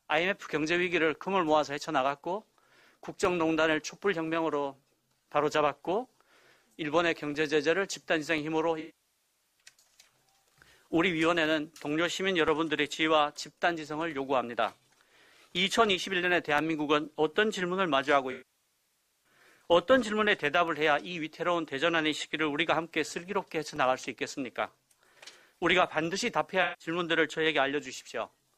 IMF 경제위기를 금을 모아서 헤쳐나갔고 국정농단을 촛불혁명으로 바로잡았고 일본의 경제제재를 집단지성 힘으로 우리 위원회는 동료 시민 여러분들의 지위와 집단지성을 요구합니다. 2021년에 대한민국은 어떤 질문을 마주하고 어떤 질문에 대답을 해야 이 위태로운 대전환의 시기를 우리가 함께 슬기롭게 헤쳐나갈 수 있겠습니까? 우리가 반드시 답해야 질문들을 저에게 알려주십시오.